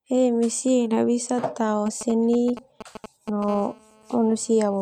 Heo mesin bisa tao seni no manusia no